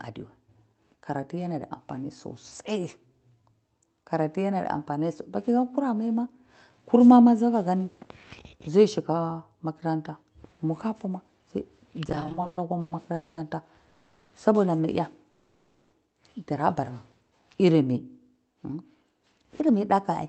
adiwai karatu yana da ampani sosai karatu yana da ampani baka gan kurma ma zai shiga makaranta muhatu maz dza mure akwa makaranta saboda miya dara bara ilimi ilimi dukuai